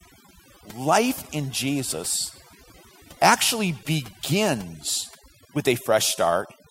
life in Jesus actually begins with a fresh start.